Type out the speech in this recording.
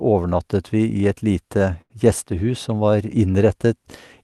overnattet vi i et lite gjestehus som var innrettet